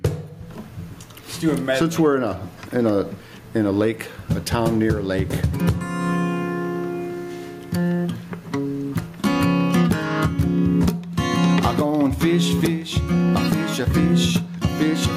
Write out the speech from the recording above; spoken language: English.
since we're in a in a in a lake, a town near a lake, going fish, fish, I fish, I fish, I fish, I